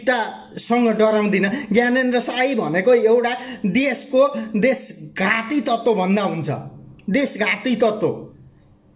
वास्तविकतासँग डराउँदिनँ ज्ञानेन्द्र साई भनेको एउटा देशको देशघाती तत्त्वभन्दा हुन्छ देशघाती तत्त्व